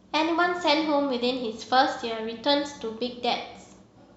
anyone sent home within his first year returns to big debts